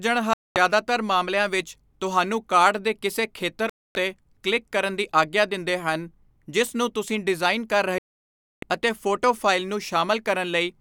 ਸਿਰਜਣਹਾਰ ਜ਼ਿਆਦਾਤਰ ਮਾਮਲਿਆਂ ਵਿੱਚ, ਤੁਹਾਨੂੰ ਕਾਰਡ ਦੇ ਕਿਸੇ ਖੇਤਰ ਉੱਤੇ ਕਲਿੱਕ ਕਰਨ ਦੀ ਆਗਿਆ ਦਿੰਦੇ ਹਨ ਜਿਸ ਨੂੰ ਤੁਸੀਂ ਡਿਜ਼ਾਈਨ ਕਰ ਰਹੇ ਅਤੇ ਫੋਟੋ ਫਾਇਲ ਨੂੰ ਸ਼ਾਮਲ ਕਰਨ ਲਈ